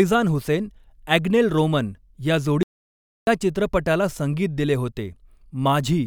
फैजान हुसेन ॲग्नेल रोमन या जोडीने या चित्रपटाला संगीत दिले होते, 'माझी'